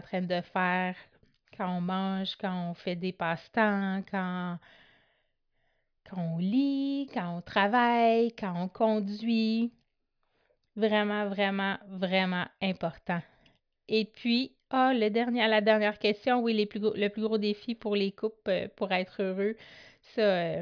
train de faire quand on mange, quand on fait des passe-temps, quand, quand on lit, quand on travaille, quand on conduit. Vraiment, vraiment, vraiment important. Et puis, ah, le dernier, la dernière question, oui, plus le plus gros défi pour les coupes euh, pour être heureux, ça, euh,